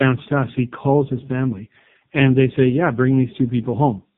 to us, he calls his family and they say, yeah, bring these two people home.